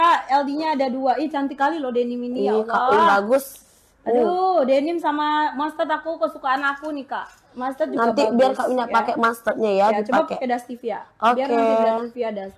LD-nya ada dua. Ih cantik kali loh denim ini ya Ih, ya bagus. Aduh, denim sama mustard aku kesukaan aku nih kak. Mustard juga nanti bagus, biar kak Wina ya. pakai masternya ya. ya dipakai. coba pakai Dastivia. ya. Okay. Biar nanti Dastivia